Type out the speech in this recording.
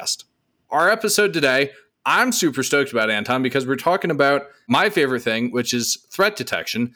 Our episode today, I'm super stoked about Anton because we're talking about my favorite thing, which is threat detection.